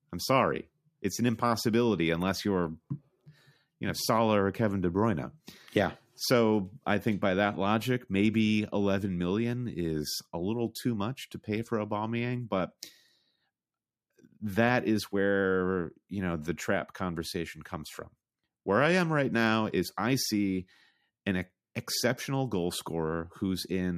I'm sorry. It's an impossibility unless you're you know Salah or Kevin De Bruyne. Yeah. So I think by that logic, maybe 11 million is a little too much to pay for Aubameyang, but that is where you know the trap conversation comes from where i am right now is i see an exceptional goal scorer who's in